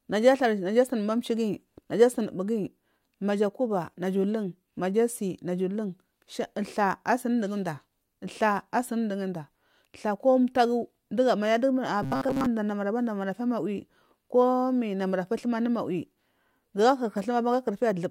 naja asun mamchi giyi naja asuni mbugunyi maja akuba naja ulan maja asi naja lung sha thar asun mduguda thar asun mduguda thar ko umtagu kuma manamur afu mawu komi namur afutham anu mawi ndu akuri futhamban gafuri